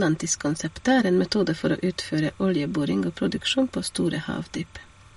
Atlantis-konseptet er en metode for å utføre oljeboring og produksjon på store havdyp.